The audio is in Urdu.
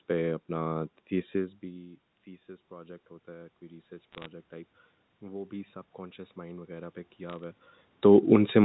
پہ اپنا تھیسس بھی تھیسس پروجیکٹ ہوتا ہے کوئی ریسرچ پروجیکٹ ٹائپ وہ بھی سب کانشیس مائنڈ وغیرہ پہ کیا ہوا ہے تو ان سے